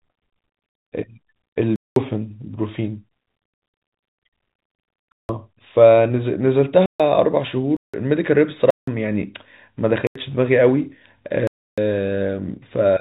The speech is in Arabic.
آه، البروفين بروفين اه فنزلتها اربع شهور الميديكال ريب الصراحه م- يعني ما دخلتش دماغي قوي آم، ف